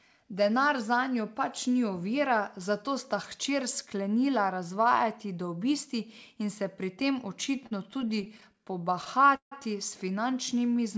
Denar zanju pač ni ovira, zato sta hčer sklenila razvajati do obisti in se pri tem očitno tudi pobahati s finančnimi